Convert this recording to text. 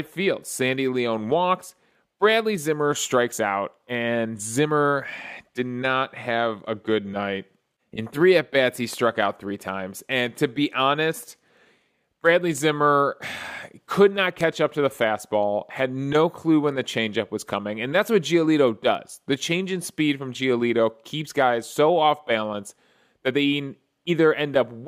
field. Sandy Leon walks. Bradley Zimmer strikes out, and Zimmer did not have a good night. In three at bats, he struck out three times. And to be honest, Bradley Zimmer could not catch up to the fastball, had no clue when the changeup was coming. And that's what Giolito does. The change in speed from Giolito keeps guys so off balance that they either end up way